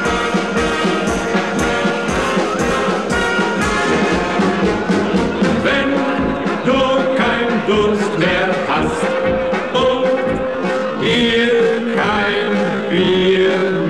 Durst mehr hast und dir kein Bier